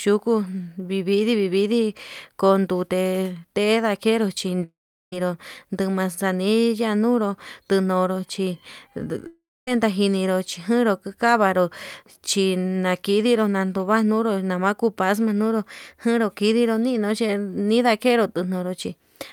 xhuku vividi vividi, kondute ke ndakenro chida ninru nduu manzanillo nuru tunoro chí najiniru chinuru, nukukavaru chinakiniru nakuu van nduru navax ku paxmaa'a nuru nuru kidiru niniro, nindakeru tunurudu chí